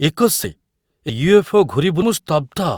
ଏକ ସେନା ୟୁ.ଏଫ୍.ଓ. ଘୁରି ମୁଁ ସ୍ତବ୍ଧ।